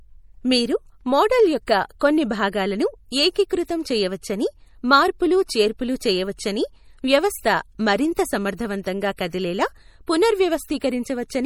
మీరు మోడల్ యొక్క కొన్ని భాగాలను ఏకీకృతం చేయవచ్చని, మార్పులుచేర్పులు చేయవచ్చని, వ్యవస్థ మరింత సమర్థవంతంగా కదిలేలా పునర్వ్యవస్థీకరించవచ్చని